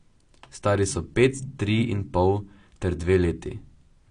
Stari so pet, tri in pol ter dve leti.